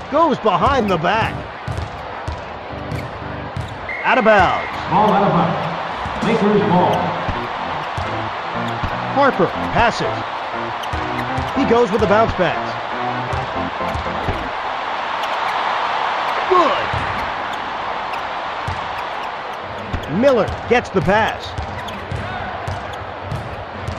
goes behind the back. Out of bounds. Ball out of bounds. Lakers ball. Harper passes. He goes with the bounce pass. Good. Miller gets the pass.